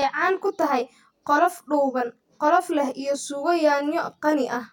caan ku tahay qolof dhuuban, qolof leh iyo suugo yaanyo qani ah.